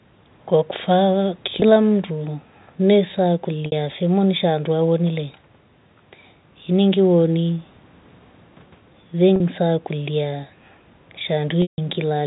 Kwa kufawa kila mndunu nesa kulia femoni shandua wonile iningi woni veng saa kuliya shandu ninga lali